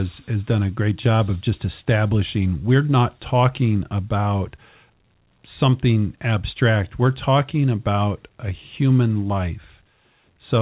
has, has done a great job of just establishing we're not talking about something abstract, we're talking about a human life. So